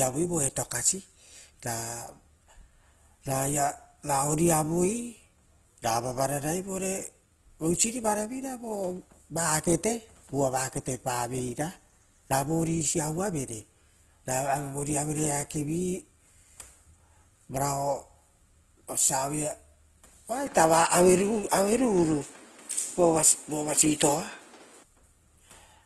oiravoi voia etokasi ra oriavoi vava vararai oisirire varavina raia vorisie vo vakete ra vorisi ouavere, rai aue voriavere vaita aue ruro vova vorivori